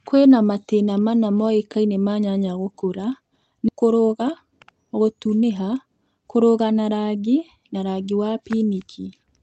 Kwĩna matĩna mana moĩkaine ma nyanya gũkũra kũrũga, gũtuniha, kũrũga na rangi na rangi wa pinki